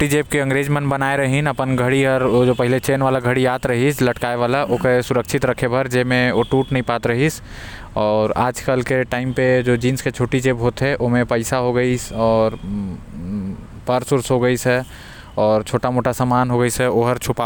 जेब ला अंग्रेज मन बनाए रहीं काबर के अपन चैन वाला घड़ी लटकाए बार आऊ आज। कल के काम होएल के उमा पैसा रखा जायल अपन मोबाइल